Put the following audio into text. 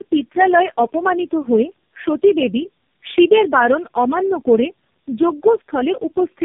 পিত্রালয়ে অপমানিত হয়ে সতীদেবী শিবের বারণ অমান্য করে যজ্ঞস্থলে উপস্থিত